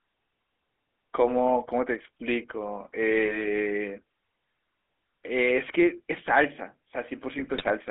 ¿cómo, cómo te explico? Eh, eh, es que es salsa, o sea, 100% es salsa.